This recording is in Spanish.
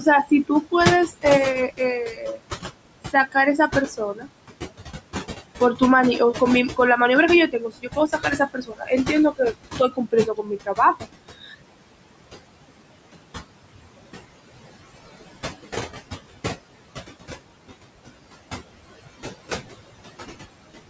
sea, si tú puedes eh, eh, sacar esa persona. por tu mani o con, mi- con la maniobra que yo tengo, si yo puedo sacar a esa persona, entiendo que estoy cumpliendo con mi trabajo.